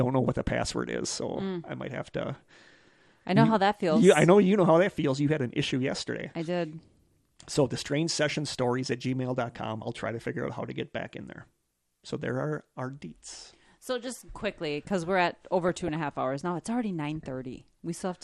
don't know what the password is. So mm. I might have to. I know you, how that feels. You, I know you know how that feels. You had an issue yesterday. I did. So the strange session stories at gmail.com. I'll try to figure out how to get back in there. So there are our deets. So just quickly, because we're at over two and a half hours now. It's already nine thirty. We still have